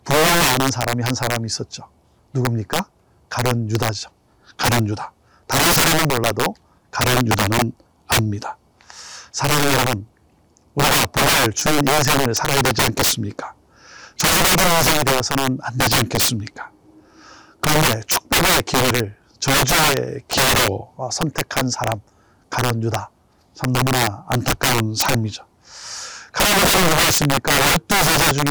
분명히 아는 사람이 한 사람이 있었죠. 누굽니까? 가론 유다죠. 가론 유다. 다른 사람은 몰라도 가론 유다는 압니다. 사랑하는 여러분, 우리가 복을 주는 인생을 살아야 되지 않겠습니까? 저주받은 인생이 되어서는 안 되지 않겠습니까? 그런데 축복의 기회를 저주의 기회로 선택한 사람 가론 유다 참 너무나 안타까운 삶이죠. 가론 유다는 누구였습니까? 열두 제자